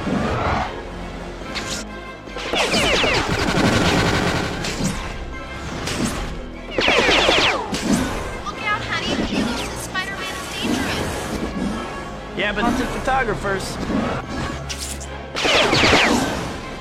talented photographers.